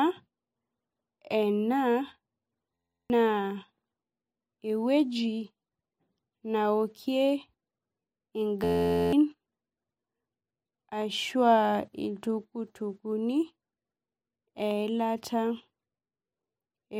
ena, naa ewueji naokie igarrin ashua iltukutukuni eilata.